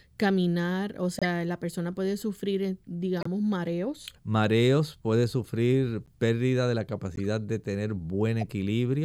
caminar, o sea, la persona puede sufrir, eh, digamos, mareos. Mareos, puede sufrir pérdida de la capacidad de tener buen equilibrio,